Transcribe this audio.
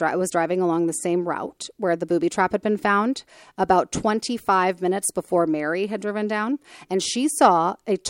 dri- was driving along the same route where the booby trap had been found about 25 minutes before Mary had driven down. And she saw a